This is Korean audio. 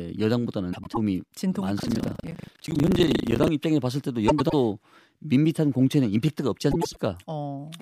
여당보다는 잡음이 많습니다. 예. 지금 현재 여당 입장에 봤을 때도 여당도 밋밋한 공천에 임팩트가 없지 않습니까? 어.